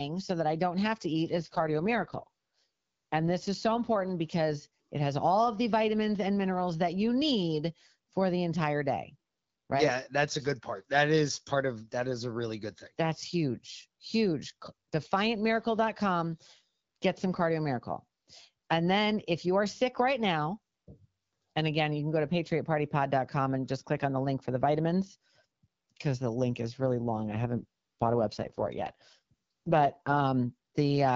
so that I don't have to eat is Cardio Miracle. And this is so important because it has all of the vitamins and minerals that you need for the entire day. Right. Yeah, that's a good part. That is part of that is a really good thing. That's huge. Huge. Defiantmiracle.com. Get some cardio miracle. And then if you are sick right now, and again, you can go to patriotpartypod.com and just click on the link for the vitamins because the link is really long. I haven't bought a website for it yet. But um the